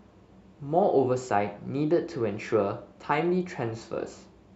more oversight needed to ensure timely transfers